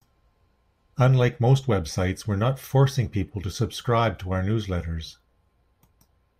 Unlike most websites, we're not forcing people to subscribe to our newsletters.